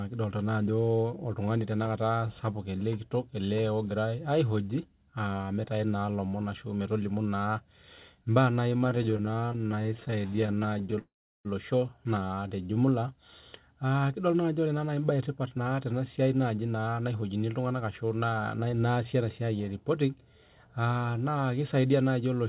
ekidolita Ajo oltung'ani ele sapuk ele kitok ogirai aihoji mitau naa loomon ashu mbaa nisaidia olosho matejo tee jumla kidol naa Ajo ore mbae etipat Tena naihojii iltung'ana ashu naasi ena siai eripotig naa keisaidia naaji olosho